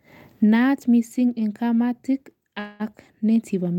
naat missing en kamatik ak native